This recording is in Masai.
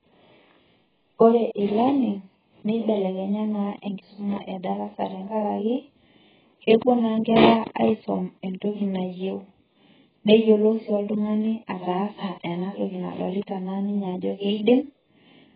Ore[cs[ e learning nibelekenya na enkisuma edarasa tenkaraki kupuo na nkera aisum entoki nayieu netumoki na oltungani ataasa enatoki nadolta tene nedol ninye ajo kidim